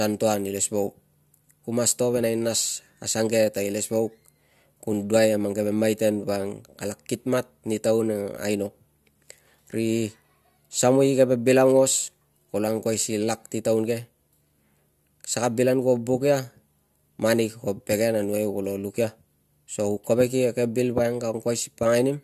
san to an ilesvauk. Ku mas to velai nas asange ta ilesvauk kun duai a mang keve maiten woiang kala kitmat ani taun ang aino. Ri samui i keve bil aungos kolo angkuai si lak ti taun ke, saka bil an kuo buk ia mani ko pege na numai kulo luk ia so ku kovek i ke bil ang woiang ka angkau si pakangai nim